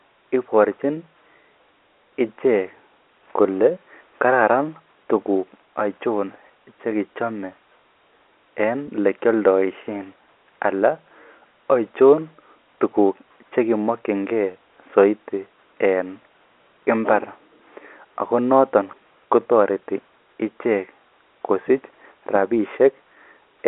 iborchin ichek kole kararan tuguk achon ch ekichome en ele kioldoishen ala ochon tuguk che kimokine soiti en mbar ago noton kotoreti ichek kosich rabishek